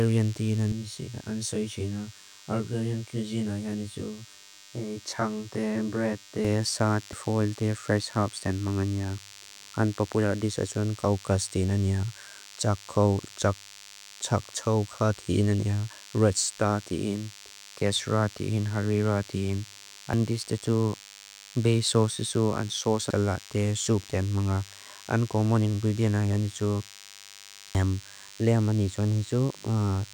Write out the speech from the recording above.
din. Algerian cuisine. Chang te, bread te, sate, oil te, fresh herbs. Unpopular dishes. Kaukas te. Chakchouka te. Red star te. Kesra te. Harira te. Uncommon ingredients. Lamb. Kelsanya.